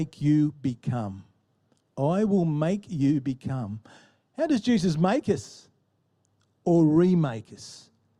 you become. I will make you become. How does Jesus make us or remake us?